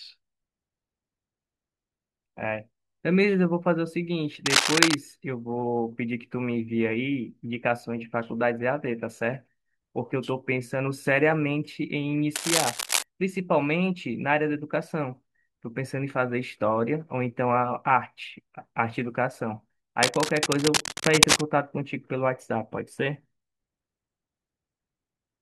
É. Tamires, eu vou fazer o seguinte, depois eu vou pedir que tu me envie aí indicações de faculdades e EAD, tá certo? Porque eu estou pensando seriamente em iniciar, principalmente na área da educação. Estou pensando em fazer história ou então a arte, a- arte e educação. Aí qualquer coisa eu entro em contato contigo pelo WhatsApp, pode ser?